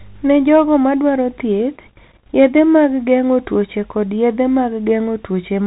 Ne jogo madwaro thieth, yedhe mag geng'o tuoche kod yedhe mag geng'o tuoche